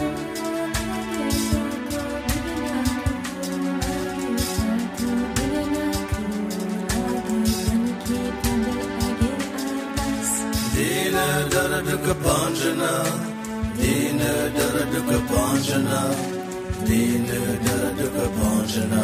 Dina dara duka panjana, Dina dara duka panjana, Dina